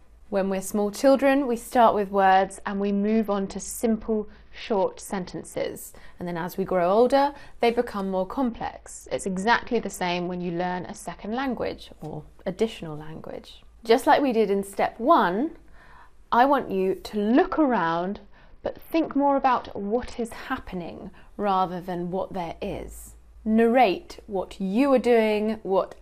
When we're small children, we start with words and we move on to simple, short sentences. And then as we grow older, they become more complex. It's exactly the same when you learn a second language or additional language. Just like we did in step one, I want you to look around but think more about what is happening rather than what there is narrate what you are doing, what